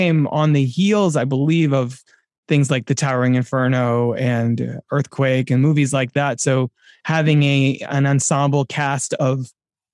came on the heels, I believe, of things like The Towering Inferno and Earthquake and movies like that. So having a an ensemble cast of